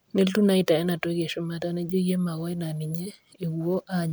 nilotu naa aitayu ena toki eshumata naijoyie emauai naa ninye ewoi anya